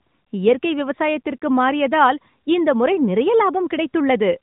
இயற்கை விவசாயத்திற்கு மாறியதால் இந்த முறை நிறைய லாபம் கிடைத்துள்ளது.